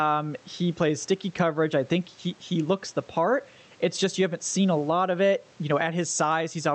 Um, he plays sticky coverage. I think he he looks the part. It's just you haven't seen a lot of it. You know, at his size, he's